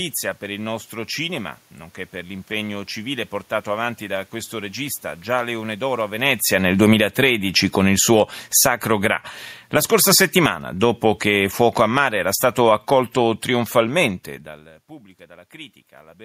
notizia per il nostro cinema, nonché per l'impegno civile portato avanti da questo regista, già Leone d'Oro a Venezia nel 2013 con il suo Sacro Gra. La scorsa settimana, dopo che Fuoco a mare era stato accolto trionfalmente dal pubblico e dalla critica alla